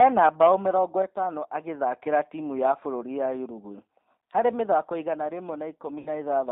Ena-mbaũ mĩrongoĩtano agithakĩra timu ya bũrũri ya ũguai harĩ mĩthako igana rĩmwe na ikũmi na-ithathatũ.